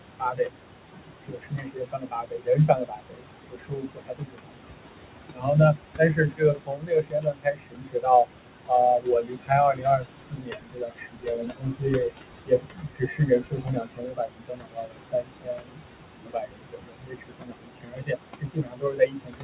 八倍。啊，这个十年时间翻了八倍，人翻了八倍啊，这个收入不还不止翻了八倍。然后呢，但是这个从那个时间段开始，一直到啊、我离开二零二四年这段时间，我们公司也也只是人数从两千五百人增长到了三千五百人左右，也只增长了一千，而且这基本上都是在疫情之前增